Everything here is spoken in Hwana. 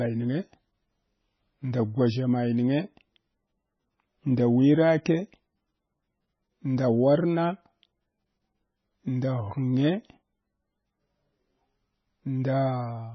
nda gwaʒshama yininge, nɗa wirake, nda warna, nda ghange, nda